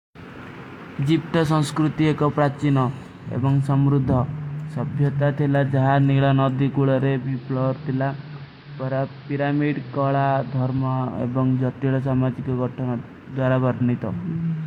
ଜିପ୍ଟ ସଂସ୍କୁର୍ତି ଏକୋ ପ୍ରାଚିନୋଂ ଏବଂଗ ସମ୍ରୁଦ୍ଧୋଂ ସଭ୍ଯତା ଥେଲା ଜହାର ନେଲା ନଧୀ କୁଳାରେ। ଵିଫଲୋର ଥେଲା ବହରାବ ପିରାମୀଟ, କାଲା, ଧର୍ମା ଏବଂଗ ଜତିଲ ସମାଚୀ କେ ଗଟନୋଂ ଦ୍ଵାରାବର୍ଣୀତୋଂ।